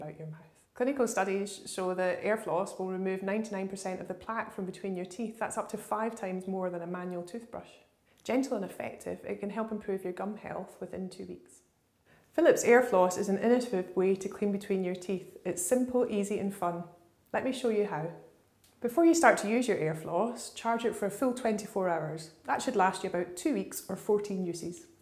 about your mouth. Clinical studies show that air floss will remove 99% of the plaque from between your teeth. That's up to five times more than a manual toothbrush. Gentle and effective, it can help improve your gum health within two weeks. Philips Air Floss is an innovative way to clean between your teeth. It's simple, easy and fun. Let me show you how. Before you start to use your air floss, charge it for a full 24 hours. That should last you about 2 weeks or 14 uses.